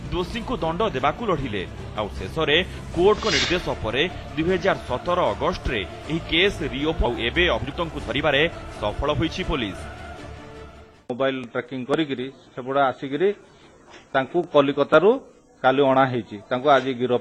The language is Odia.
ଦୋଷୀଙ୍କୁ ଦଣ୍ଡ ଦେବାକୁ ଲଢ଼ିଲେ ଆଉ ଶେଷରେ କୋର୍ଟଙ୍କ ନିର୍ଦ୍ଦେଶ ପରେ ଦୁଇହଜାର ସତର ଅଗଷ୍ଟରେ ଏହି କେସ୍ ରିଓପନ୍ ଆଉ ଏବେ ଅଭିଯୁକ୍ତଙ୍କୁ ଧରିବାରେ ସଫଳ ହୋଇଛି ପୁଲିସ୍ ମୋବାଇଲ୍ ଟ୍ରାକିଂ କରିକିରି ସେପଟେ ଆସିକିରି ତାଙ୍କୁ କଲିକତାରୁ କାଲି ଅଣାହେଇଛି ତାଙ୍କୁ ଆଜି ଗିରଫ